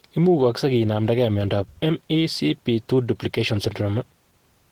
Imugoksei kinamdage miondap MECP2 duplication syndrome?